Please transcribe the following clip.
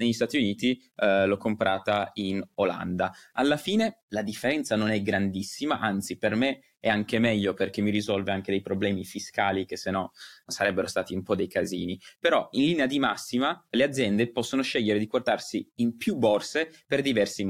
negli Stati Uniti, eh, l'ho comprata in Olanda. Alla fine la differenza non è grandissima, anzi per me è anche meglio perché mi risolve anche dei problemi fiscali che sennò sarebbero stati un po' dei casini. Però in linea di massima le aziende possono scegliere di quotarsi in più borse per diversi